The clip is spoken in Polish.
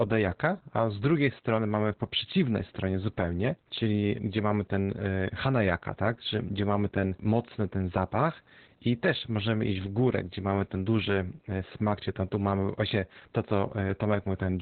odajaka, a z drugiej strony mamy po przeciwnej stronie zupełnie, czyli gdzie mamy ten e, hanajaka, hanayaka, tak, gdzie mamy ten mocny ten zapach i też możemy iść w górę, gdzie mamy ten duży e, smak, gdzie tam tu mamy właśnie to, co e, Tomek mówił, ten